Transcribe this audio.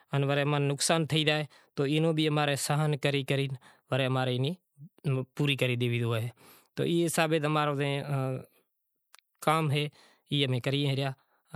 ناں ورے نقصان تھی زائے تو ای ماں امیں ساہن کری کری ورے اماں ری ایئں پوری کرے ڈیوے تو ای حساب اے کی ای امارو کام اے ای امیں کری